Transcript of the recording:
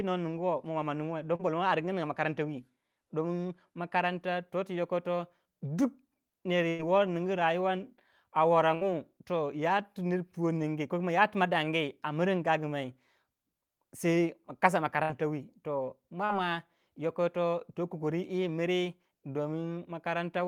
noh ningu momua ma ningu wei. b don boimo a minga makaranta to twi to kotitoh neru woh ningu awazane yati mer puwei ningu ko yatiner dongu ma makas makaranatwi mua mua yoko yito to makaranta mer don